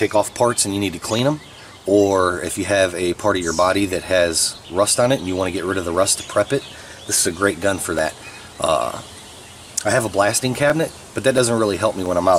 take off parts and you need to clean them or if you have a part of your body that has rust on it and you want to get rid of the rust to prep it this is a great gun for that uh, I have a blasting cabinet but that doesn't really help me when I'm